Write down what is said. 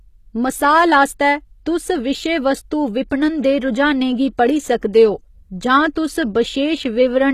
मसाल आस्तै, तुस विशेवस्तु विपणन दे रुझानें गी पढ़ी सकदे ओ, जां तुस बशेश विवरणें